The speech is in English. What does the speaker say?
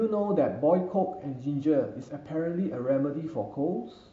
know that boil coke and ginger is apparently a remedy for colds